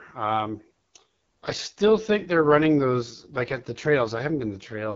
Um, I still think they're running those like at the trails. I haven't been the trails